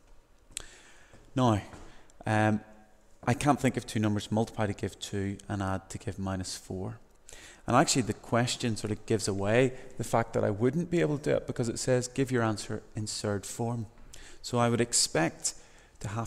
Now, um, I can't think of two numbers, multiply to give 2 and add to give minus 4. And actually, the question sort of gives away the fact that I wouldn't be able to do it because it says give your answer in surd form. So I would expect to have